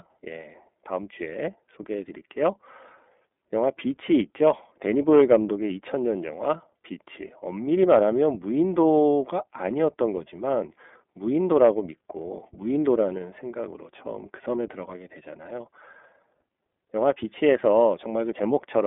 예, 다음 주에 소개해 드릴게요. 영화 빛이 있죠? 데니보일 감독의 2000년 영화 빛이 엄밀히 말하면 무인도가 아니었던 거지만 무인도라고 믿고 무인도라는 생각으로 처음 그 섬에 들어가게 되잖아요. 영화 비치에서 정말 그 제목처럼